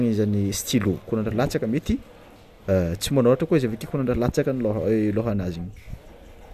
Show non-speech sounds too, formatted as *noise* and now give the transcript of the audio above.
zany stylo koa nandraha latsaka mety *hesitation* tsy manôratra ko izy aveke koa raha latsaka ny lôha- lôhanazy io.